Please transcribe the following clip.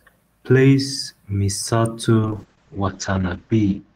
place Misato Watanabe